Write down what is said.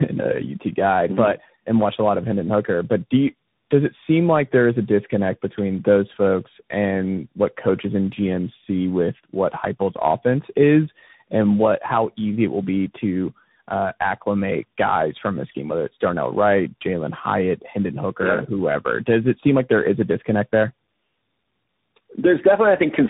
and a UT guy, mm-hmm. but and watched a lot of Hendon Hooker. But do you does it seem like there is a disconnect between those folks and what coaches and GMs see with what Heupel's offense is and what how easy it will be to uh, acclimate guys from his scheme, whether it's Darnell Wright, Jalen Hyatt, Hendon Hooker, yeah. whoever? Does it seem like there is a disconnect there? There's definitely, I think,